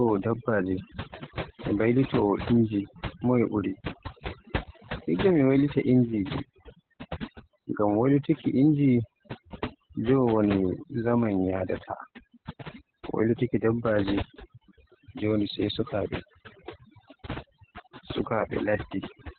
dabbaji e mbaylitowo inji moye ɓuri, igga mi waylita injiji, ngam waylutuki inji joo woni ko zaman ya yadaata, waylutuki dabbaji joni sai sukaaɓe, sukaaɓe ladde.